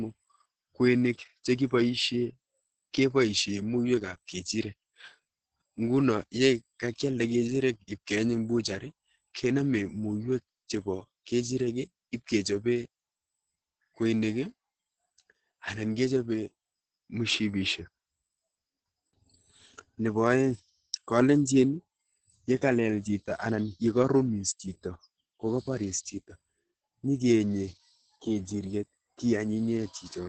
kweinik chekiboishe keboishe muiwekap kechirek, nguno yekekyalde kechirek ipkeeny eng buchery keome muwek chepo kechirek ipkechope kweinik anan kechope mushipishek. Nepo oeng, kalenjin yokalel chito anan yekarumis chito kokaporis chito nyikeenye kechiryet kianyinye chichoto.